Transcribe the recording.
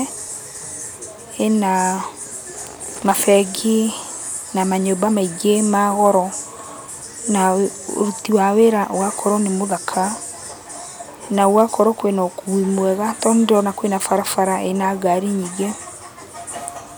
ĩna mabengi na manyũmba maingĩ ma goro. Na ũruti wa wĩra ũgakorwo nĩ mũthaka, na gũgakorwo kwĩna ũkui mwega tondũ nĩndĩrona kwĩna barabara ĩna ngari nyingĩ.